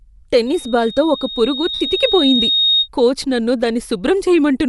Tennis బాల్తో ఒక పురుగు చితికిపోయింది, కోచ్ నన్ను దాన్ని శుభ్రం చేయమంటున్నారు.